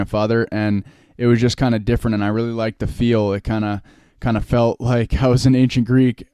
grandfather, and it was just kind of different, and I really liked the feel. It kind of kind of felt like I was in ancient Greek,